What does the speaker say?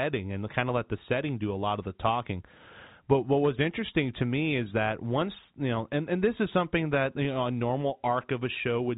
setting and kind of let the setting do a lot of the talking. But what was interesting to me is that once you know, and, and this is something that you know a normal arc of a show would